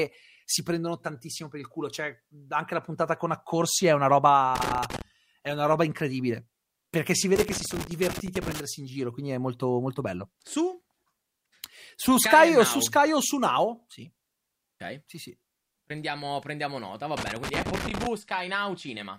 si prendono tantissimo per il culo. Cioè, anche la puntata con Accorsi è una roba, è una roba incredibile. Perché si vede che si sono divertiti a prendersi in giro, quindi è molto, molto bello. Su? Su Sky, Sky o su Sky o su Now? Sì. Ok. Sì, sì. Prendiamo, prendiamo nota, va bene. Quindi Apple TV, Sky Now, Cinema.